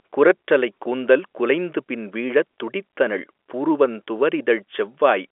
குரற்றலைக் கூந்தல் குலைந்துபின் வீழத் துடித்தனள் புருவந்துவரிதழ்ச் செவ்வாய்